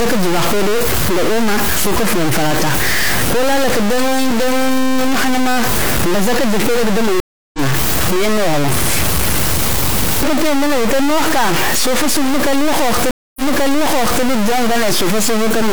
dzəvag peɗe nda oma guka farata, ko lalaka daŋ-daŋ inaha ma mbazaka dzer ped kəda mon sləna. Naye noghlo peɗa taya ŋgane vita noghka. Sufa-sufa ka hoh dzoŋ ŋgane, sufa-sufaka mon